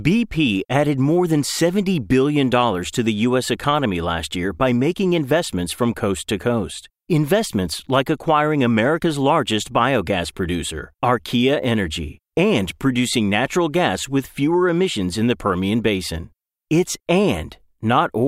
BP added more than $70 billion to the U.S. economy last year by making investments from coast to coast. Investments like acquiring America's largest biogas producer, Archaea Energy, and producing natural gas with fewer emissions in the Permian Basin. It's and, not